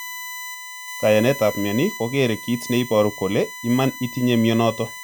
Kanayetap mioni kogere kit ne iporu kole iman itinye mionoton.